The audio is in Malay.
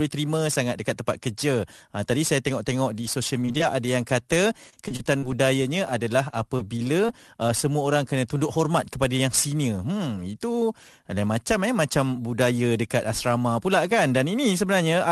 boleh terima sangat dekat tempat kerja? Ha, tadi saya tengok-tengok di social media ada yang kata kejutan budayanya adalah apabila uh, semua orang kena tunduk hormat kepada yang senior. Hmm, itu ada macam eh macam budaya dekat asrama pula kan. Dan ini sebenarnya